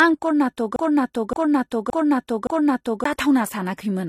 आं कर्नाटकआव जाथावना सानाखैमोन!